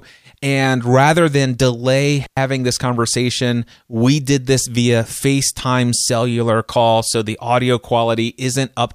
and rather than delay having this conversation, we did this via FaceTime cellular call. So the audio quality isn't up